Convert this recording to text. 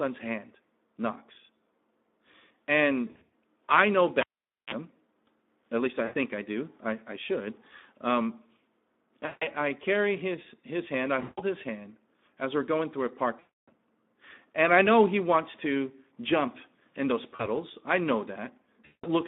son's hand, Knox. And I know better him. At least I think I do. I, I should. Um, and I carry his, his hand, I his hand as we're going through a parking And I know he wants to jump in those puddles. I know that. looks